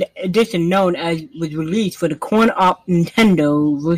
edition known as was released for the coin-op Nintendo Versus